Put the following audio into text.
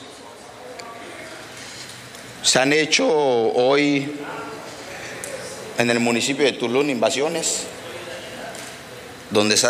Se han hecho hoy en el municipio de Tulum invasiones donde se ha